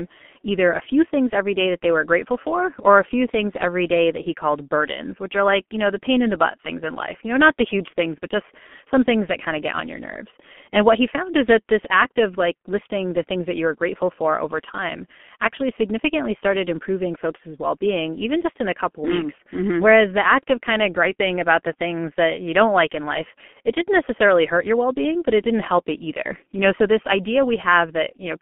either a few things every day that they were grateful for or a few things every day that he called burdens, which are like, you know, the pain in the butt things in life. You know, not the huge things, but just some things that kind of get on your nerves. And what he found is that this act of like listing the things that you were grateful for over time actually significantly started improving folks' well being, even just in a couple mm, weeks. Mm-hmm. Whereas the act of kind of griping about the things that you don't like in life, it didn't necessarily hurt your well being, but it didn't help it either. You know, so this idea we have that, you know,